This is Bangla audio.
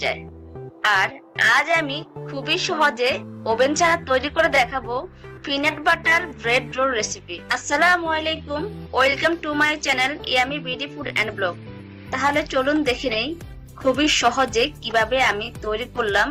যায় আর আজ আমি খুবই সহজে ওভেন ছাড়া তৈরি করে দেখাবো peanut butter bread roll recipe আসসালামু আলাইকুম welcome to my channel yummy BD food and blog তাহলে চলুন দেখে নেই খুবই সহজে কিভাবে আমি তৈরি করলাম